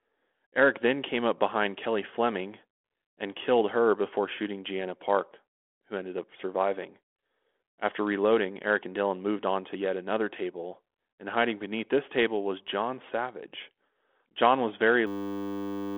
Eric then came up behind Kelly Fleming and killed her before shooting Jeanna Park, who ended up surviving. After reloading, Eric and Dylan moved on to yet another table, and hiding beneath this table was John Savage. John was very